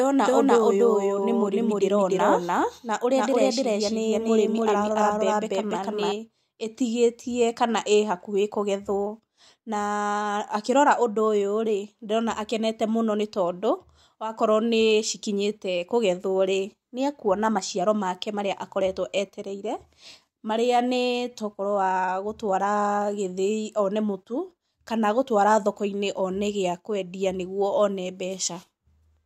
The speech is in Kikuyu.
Ndona ũndũ ũyũ nĩ mũrĩmi ndĩrona, na ũrĩa ndĩreciria nĩ mũrĩmi ararora mbembe kana nĩ ĩtigĩtie kana ĩ hakuhĩ kũgethwo. Na akĩrora ũndũ ũyũ-rĩ, ndĩrona akenete mũno nĩ tondũ, wakorwo nĩ cikinyĩte kũgethwo-rĩ, nĩ ekuona maciaro make marĩa akoretwo etereire, marĩa nĩ tokorwo wa gũtwara gĩthĩi one mũtu, kana gũtwara thoko-inĩ one gĩa kwendia nĩ guo one mbeca.